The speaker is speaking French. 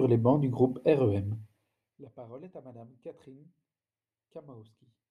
les bancs du groupe REM.) La parole est à Madame Catherine Kamowski.